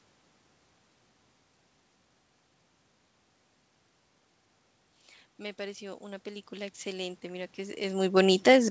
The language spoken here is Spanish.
Me pareció una película excelente. Mira que es, es muy bonita, es basada